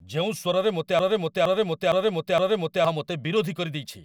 ଯେଉଁ ସ୍ୱରରେ ମୋତେ ତାହା ମୋତେ ବିରୋଧୀ କରିଦେଇଛି।